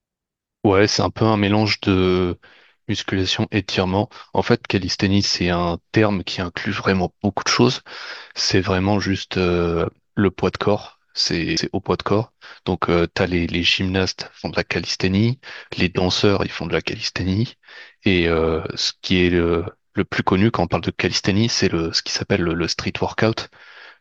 Ouais, c'est un peu un mélange de musculation et étirement. En fait, calisthénie, c'est un terme qui inclut vraiment beaucoup de choses. C'est vraiment juste euh, le poids de corps. C'est c'est au poids de corps. Donc euh, t'as les, les gymnastes font de la calisthénie, les danseurs ils font de la calisthénie. Et euh, ce qui est le, le plus connu quand on parle de calisthénie, c'est le ce qui s'appelle le, le street workout.